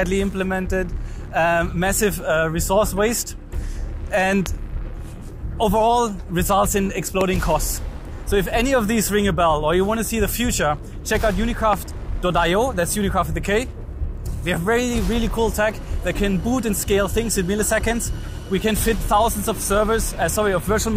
badly implemented, um, massive uh, resource waste and overall results in exploding costs. So if any of these ring a bell or you want to see the future, check out unikraft.io, that's unikraft with a K. We have really, really cool tech that can boot and scale things in milliseconds. We can fit thousands of servers, uh, sorry, of virtual